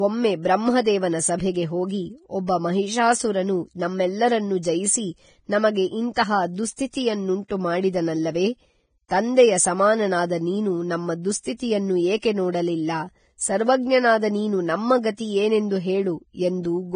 ಒಮ್ಮೆ ಬ್ರಹ್ಮದೇವನ ಸಭೆಗೆ ಹೋಗಿ ಒಬ್ಬ ಮಹಿಷಾಸುರನು ನಮ್ಮೆಲ್ಲರನ್ನೂ ಜಯಿಸಿ ನಮಗೆ ಇಂತಹ ದುಸ್ಥಿತಿಯನ್ನುಂಟು ಮಾಡಿದನಲ್ಲವೇ ತಂದೆಯ ಸಮಾನನಾದ ನೀನು ನಮ್ಮ ದುಸ್ಥಿತಿಯನ್ನು ಏಕೆ ನೋಡಲಿಲ್ಲ, ಸರ್ವಜ್ಞನಾದ ನೀನು ನಮ್ಮ ಗತಿ ಏನೆಂದು ಹೇಳು ಎಂದು